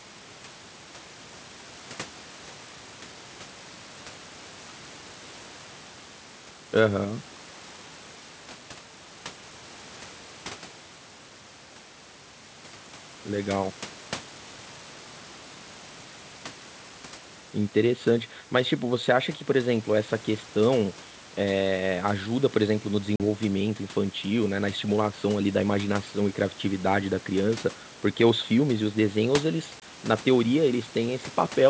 aham, legal. Interessante. Mas, tipo, você acha que, por exemplo, essa questão eh, ajuda, por exemplo, no desenvolvimento infantil, né, na estimulação ali da imaginação e criatividade da criança? Porque os filmes e os desenhos, eles, na teoria, eles têm esse papel,